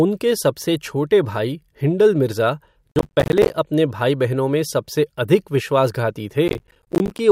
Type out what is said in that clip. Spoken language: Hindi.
उनके सबसे छोटे भाई, हिंडल मिर्ज़ा, जो पहले अपने भाई बहनों में सबसे अधिक विश्वासघाती थे, उनकी